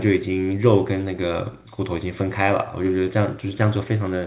就已经肉跟那个骨头已经分开了，我就觉得这样就是这样做非常的